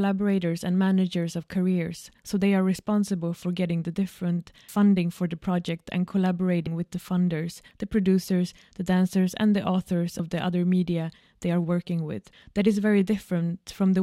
collaborators and managers of careers, so they are responsible for getting the different funding for the project and collaborating with the funders, the producers, the dancers, and the authors of the other media they are working with. That is very different from the